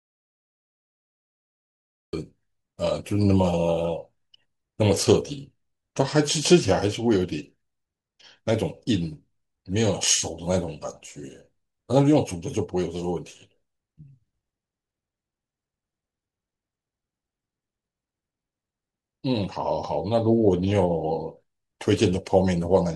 的呃，就是那么那么彻底。它还吃吃起来还是会有点那种硬，没有熟的那种感觉。但是用煮的就不会有这个问题。嗯，好好，那如果你有推荐的泡面的话，那你